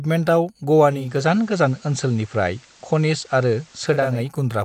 शिपमेंटआव ग'वानि गोजान गोजान ओनसोलनिफ्राय खनिज आरो सोदाङै गुन्द्राफोर